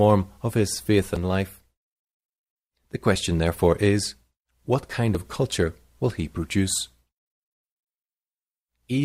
form of his faith and life. The question, therefore, is what kind of culture will he produce?